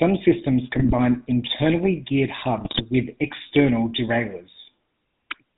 Some systems combine internally geared hubs with external derailleurs.